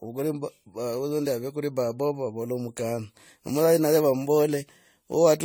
ovo